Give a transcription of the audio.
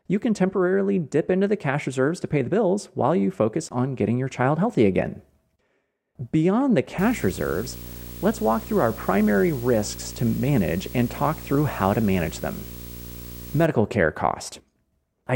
You can temporarily dip into the cash reserves to pay the bills while you focus on getting your child healthy again. Beyond the cash reserves, let's walk through our primary risks to manage and talk through how to manage them. Medical care cost. I